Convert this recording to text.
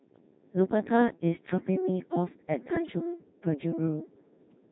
Luberta is dropping me off at Tanjong Penjuru